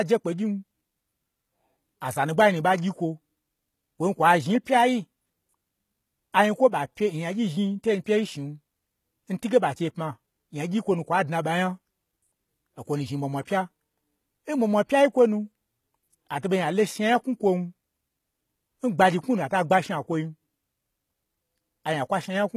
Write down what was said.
je kpe gyin, aza nu gbai nu ɓa gyi kwo, kwo kwa zhni n pya yi anyi kwo ɓa pye n nyagyi zhni to nyipyei shnin, n twuge ɓa n chei pma nyagyii n kwonu kwa dnaɓa nya. Okwo nu zhni mwamwa pya, n mwamwa pya n kwonu, ato ɓei a loshna nya knwu n kwon, agbagyi knwu nu ata gba shna n kwoi, ai akwu ashna nya knwu